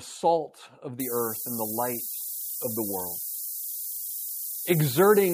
salt of the earth and the light of the world exerting